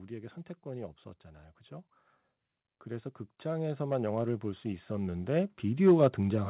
우리에게 선택권이 없었잖아요. 그죠? 그래서 극장에서만 영화를 볼 수 있었는데 비디오가